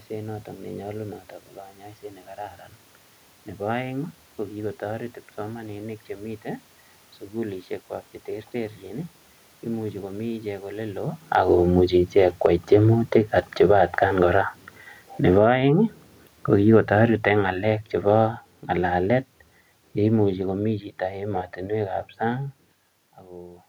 notok ne nyolunot ako konyoiset ne karararan. Nebo aeng , ko kikotoret kipsomaninik che mitei sukulishek kwak che terterchin. Imuchi komii ichek ole loo, akomuchi ichek kwai tiemutik chebo atkaan kora. Nebo aeng, ko kikotoret eng ng'alek chebo ng'alalet, imuchi komii chito emotunwek ap sang, ako